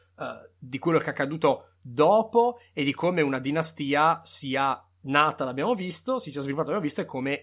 uh, di quello che è accaduto dopo e di come una dinastia sia nata, l'abbiamo visto, si sia sviluppata, l'abbiamo visto e come